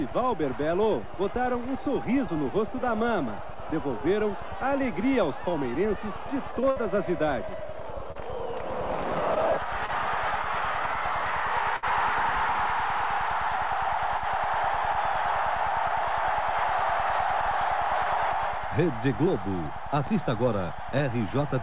e Valber Belo botaram um sorriso no rosto da mama, devolveram a alegria aos palmeirenses de todas as idades. Rede Globo. Assista agora RJTV,